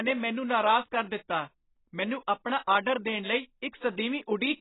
ਨੇ ਮੈਨੂੰ ਨਾਰਾਜ਼ ਕਰ ਦਿੱਤਾ। ਮੈਨੂੰ ਆਪਣਾ ਆਰਡਰ ਦੇਣ ਲਈ ਇੱਕ ਸਦੀਵੀ ਉਡੀਕ